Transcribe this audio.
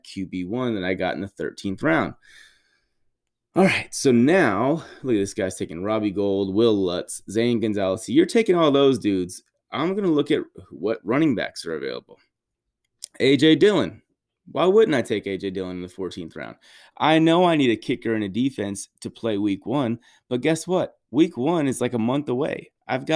QB1 that I got in the 13th round. All right, so now look at this guy's taking Robbie Gould, Will Lutz, Zane Gonzalez. you're taking all those dudes. I'm gonna look at what running backs are available. AJ Dillon, why wouldn't I take AJ Dillon in the 14th round? I know I need a kicker and a defense to play week one, but guess what? Week one is like a month away. I've